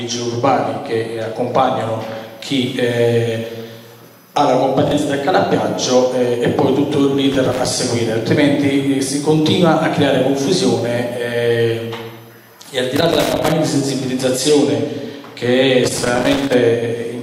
vigili urbani che accompagnano chi eh, ha la competenza del calappiaggio eh, e poi tutto il leader a seguire, altrimenti eh, si continua a creare confusione eh, e al di là della campagna di sensibilizzazione che è estremamente